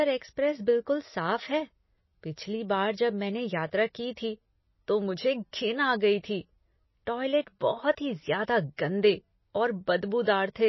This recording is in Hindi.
एक्सप्रेस बिलकुल साफ है? पिछली बार जब मैंने यात्रा की थी, तो मुझे घिन आ गई थी। टॉयलेट बहुत ही ज़्यादा गंदे और बदबूदार थे।